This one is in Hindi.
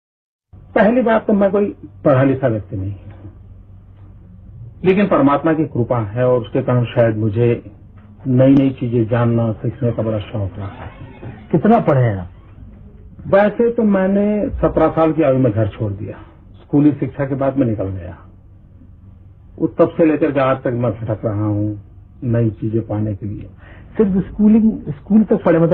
पहली बात तो मैं कोई पढ़ा लिखा व्यक्ति नहीं लेकिन परमात्मा की कृपा है और उसके कारण शायद मुझे नई नई चीजें जानना सीखने का बड़ा शौक रहा है कितना पढ़े हैं वैसे तो मैंने सत्रह साल की आयु में घर छोड़ दिया स्कूली शिक्षा के बाद मैं निकल गया उस तब से लेकर आज तक मैं भटक रहा हूँ नई चीजें पाने के लिए सिर्फ स्कूलिंग स्कूल तक पढ़े मतलब